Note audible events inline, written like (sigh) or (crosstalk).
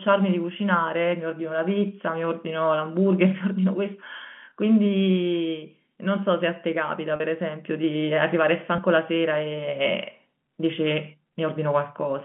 di cucinare, mi ordino la pizza, mi ordino l'hamburger, (laughs) mi ordino questo. Quindi non so se a te capita, per esempio, di arrivare stanco la sera e dici mi ordino qualcosa.